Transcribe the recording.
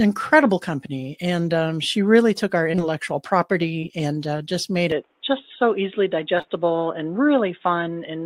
incredible company, and um, she really took our intellectual property and uh, just made it just so easily digestible and really fun and